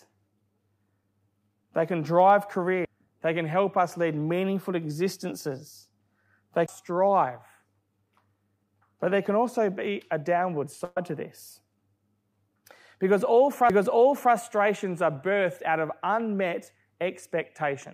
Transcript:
They can drive careers. They can help us lead meaningful existences. They strive. But there can also be a downward side to this. Because all frustrations are birthed out of unmet expectations.